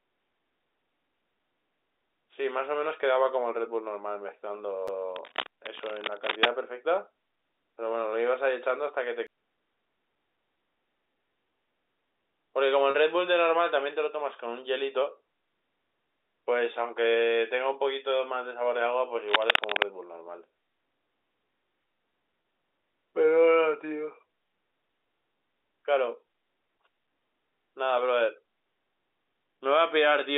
Sí, más o menos quedaba como el Red Bull normal, mezclando eso en la cantidad perfecta. Pero bueno, lo ibas ahí echando hasta que te Porque como Red Bull de normal también te lo tomas con un hielito, pues aunque tenga un poquito más de sabor de agua, pues igual es como un Red Bull normal. Pero bueno, tío. Claro, nada, brother. Me voy a pirar, tío,